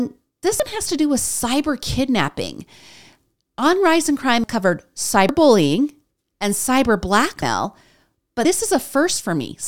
this one has to do with cyber kidnapping. On Rise and Crime, covered cyberbullying and cyber blackmail, but this is a first for me